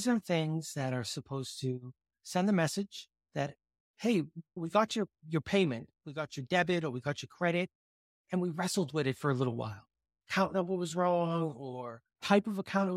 are things that are supposed to send the message that, hey, we got your, your payment, we got your debit or we got your credit, and we wrestled with it for a little while account number was wrong or type of account it